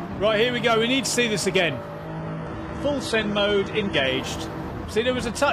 here we go. We need to see this again. Full send mode engaged. See, there was a touch